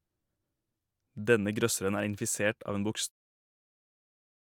Denne grøsseren er infisert av en bokstavdjevel som har forandret